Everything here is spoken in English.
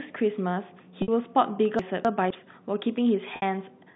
Christmas he will spot bigger biceps while keeping his hands